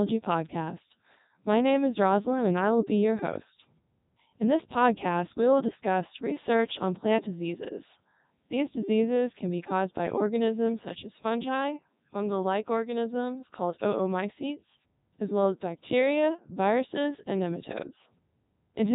Podcast. My name is Rosalind and I will be your host. In this podcast, we will discuss research on plant diseases. These diseases can be caused by organisms such as fungi, fungal like organisms called oomycetes, as well as bacteria, viruses, and nematodes. In